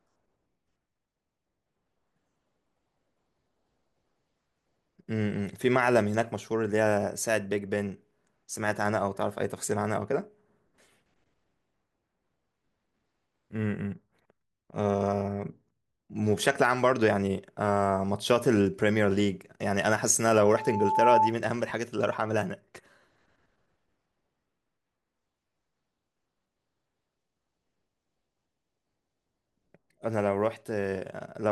م- م. في معلم هناك مشهور اللي هي ساعة بيج بن سمعت عنها او تعرف اي تفاصيل عنها او كده امم آه وبشكل عام برضو يعني آه ماتشات البريمير ليج يعني انا حاسس ان انا لو رحت انجلترا دي من اهم الحاجات اللي هروح اعملها هناك انا لو رحت آه، لو